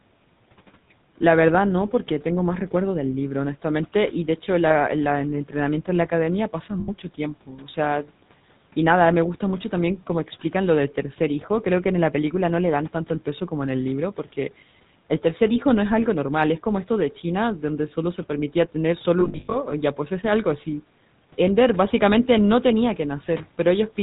La verdad no, porque tengo más recuerdo del libro, honestamente, y de hecho la, en la- en el entrenamiento en la academia pasa mucho tiempo, o sea, y nada, me gusta mucho también como explican lo del tercer hijo, creo que en la película no le dan tanto el peso como en el libro, porque el tercer hijo no es algo normal, es como esto de China, donde solo se permitía tener solo un hijo, ya pues es algo así. Ender básicamente no tenía que nacer, pero ellos